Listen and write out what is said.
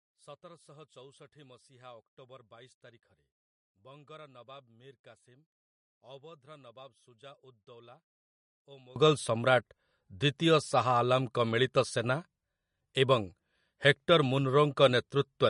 ସତରଶହ ଚଉଷଠି ମସିହା ଅକ୍ଟୋବର ବାଇଶ ତାରିଖରେ, ବଙ୍ଗର ନବାବ ମୀର୍ କାସିମ୍, ଅଓ୍ୱଧର ନବାବ ସୁଜା ଉଦ୍ ଦୌଲା ଓ ମୋଗଲ ସମ୍ରାଟ ଦ୍ୱିତୀୟ ଶାହ୍ ଆଲମ୍‌ଙ୍କ ମିଳିତ ସେନା ଏବଂ ହେକ୍ଟର୍ ମୁନରୋଙ୍କ ନେତୃତ୍ୱରେ